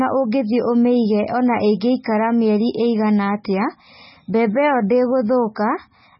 ũngĩthiĩ ũmĩige ona ĩngĩikara mĩeri ĩigana atĩa, mbembe ĩyo ndĩgũthũka,